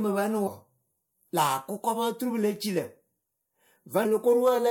mɨ pɨ ǝnɨ lä akʊkɔpǝ oturu pɨ le ci lǝ. Vǝnɨŋ o lo ko ru ǝ